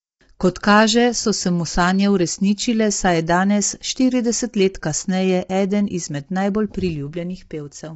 Kot kaže, so se mu sanje uresničile, saj je danes, štirideset let kasneje, eden izmed najbolj priljubljenih pevcev.